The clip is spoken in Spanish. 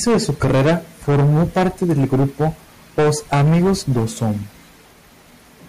de su carrera formó parte del grupo "Os Amigos do Som".